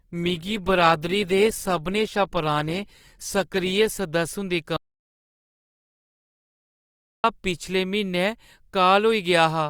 मिगी बरादरी दे सभनें शा पुराने सक्रिय सदस्य हुंदी पिछले म्हीनै काल होई गेआ हा।